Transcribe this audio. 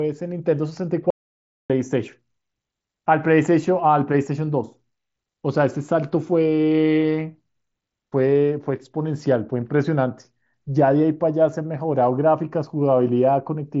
ese Nintendo sesenta y cuatro PlayStation, al PlayStation, al PlayStation dos. O sea, ese salto fue, fue, fue exponencial, fue impresionante. Ya de ahí para allá se han mejorado gráficas, jugabilidad,